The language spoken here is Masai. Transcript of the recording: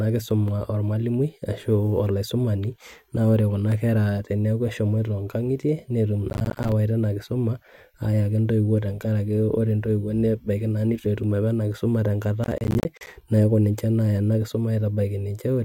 kisuma ormwalimui arasho olaisumani naa koree kuna kera teneaku eshomoita nkangitie neetum naa awaita ena kisuma ayaki inntoiwo tengaraki oree intoiwuo nebaiki nitu apaa etum ina kisumaa te nkata enye niaku nichee naaya ena kisuma aiatabaiki ninche koree